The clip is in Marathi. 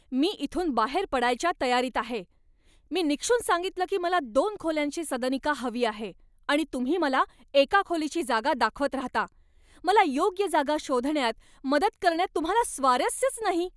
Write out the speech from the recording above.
मी इथून बाहेर पडायच्या तयारीत आहे. मी निक्षून सांगितलं की मला दोन खोल्यांची सदनिका हवी आहे आणि तुम्ही मला एका खोलीची जागा दाखवत राहता. मला योग्य जागा शोधण्यात मदत करण्यात तुम्हाला स्वारस्यच नाही.